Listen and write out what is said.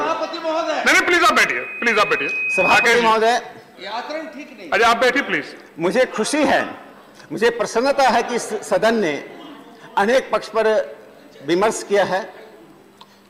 नहीं नहीं प्लीज आप बैठिए प्लीज आप बैठिए सभापति महोदय अरे आप बैठिए प्लीज मुझे खुशी है मुझे प्रसन्नता है कि सदन ने अनेक पक्ष पर विमर्श किया है